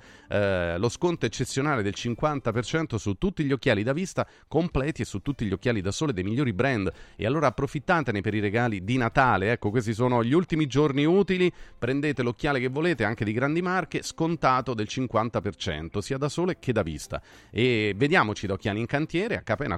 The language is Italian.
eh, lo sconto eccezionale del 50% su tutti gli occhiali da vista completi e su tutti gli occhiali da sole dei migliori brand. E allora approfittatene per i regali di Natale. Ecco, questi sono gli ultimi giorni utili. Prendete l'occhiale che volete, anche di grandi marche, scontato del 50%, sia da sole che da vista. E vediamoci da Occhiali in Cantiere a Capena